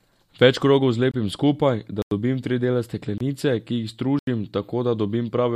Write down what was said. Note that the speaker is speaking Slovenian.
Več krogov zlepim skupaj, da dobim tri dele steklenice, ki jih stružim, tako da dobim prave